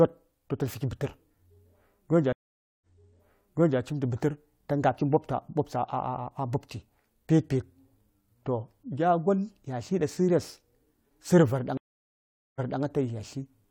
lod toh tə fiki bətər ghəryo ɗaŋ ca cimtə tu bətər yan ta nga:bki mbobtə ɓoptsə a a a mbubti pi:t pi:t toh gya gon ya tli ɗa səres sə:r var ɗaŋ